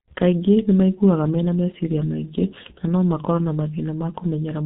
Kaingĩ nĩ maiguaga mena meciria maingĩ na no makorwo na mathĩna ma kũmenyera